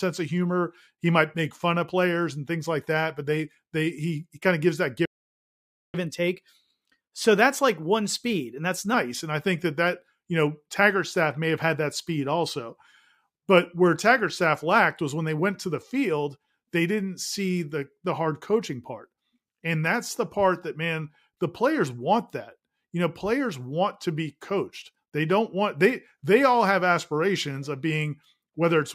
sense of humor. He might make fun of players and things like that, but they they he, he kind of gives that give and take. So that's like one speed, and that's nice. And I think that that you know staff may have had that speed also, but where staff lacked was when they went to the field, they didn't see the the hard coaching part, and that's the part that man the players want that. You know, players want to be coached they don't want they they all have aspirations of being whether it's